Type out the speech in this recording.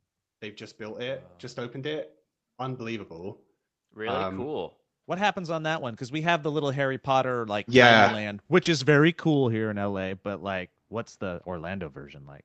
They've just built it, uh. just opened it. Unbelievable. Really um, cool. What happens on that one? Because we have the little Harry Potter like yeah. land, which is very cool here in LA, but like what's the Orlando version like?